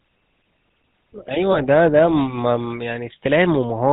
ايوه ده ده م- يعني استلام ومهاره